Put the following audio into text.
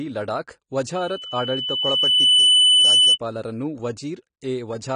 ಲಡಾಖ್ ವಝಾರತ್ ಆಡಳಿತಕ್ಕೊಳಪಟ್ಟಿತ್ತು, ರಾಜ್ಯಪಾಲರನ್ನು ವಜೀರ್ ಎ